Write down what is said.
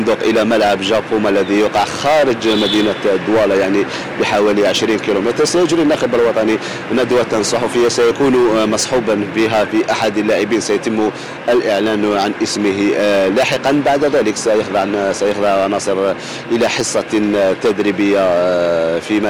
إلى ملعب جابوما الذي يقع خارج مدينة دوالا يعني بحوالي 20 كيلومتر سيجري الناخب الوطني ندوة صحفية سيكون مصحوبا بها بأحد اللاعبين سيتم الإعلان عن اسمه آه، لاحقا بعد ذلك سيخضع سيخضع عناصر إلى حصة تدريبية آه، في